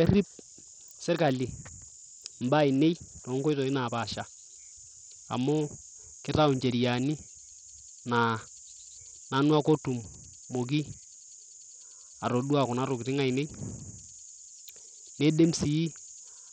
kerrip sirkali imbaa ainei tonkoitoi napaasha amu kitau incheriani naa nanu ake otumoki atodua kuna tokitin ainei nidim sii